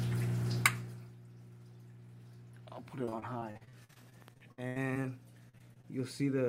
I'll put it on high. And you'll see the